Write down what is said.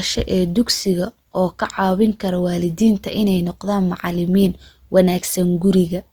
ee dugsiga, oo ka caawin kara waalidiinta inay noqdaan "macalimiin" wanaagsan guriga.